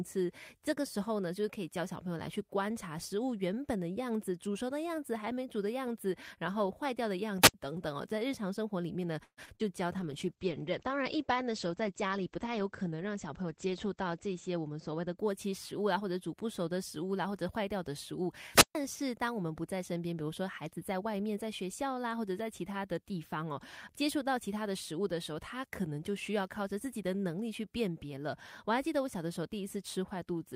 吃。这个时候呢，就是可以教小朋友来去观察食物原本的样子、煮熟的样子、还没煮的样子，然后坏掉的样等等哦。在日常生活里面呢，就教他们去辨认。当然，一般的时候在家里不太有可能让小朋友接触到这些我们所谓的过期食物啦，或者煮不熟的食物啦，或者坏掉的食物。但是当我们不在身边，比如说孩子在外面，在学校啦，或者在其他的地方哦，接触到其他的食物的时候，他可能就需要靠着自己的能力去辨别了。我还记得我小的时候第一次吃坏肚子